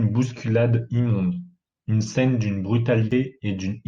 une bousculade immonde, une scène d'une brutalité et d'une